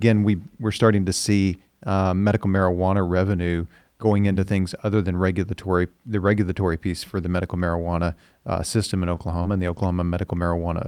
again, we we're starting to see uh, medical marijuana revenue going into things other than regulatory, the regulatory piece for the medical marijuana uh, system in Oklahoma and the Oklahoma Medical Marijuana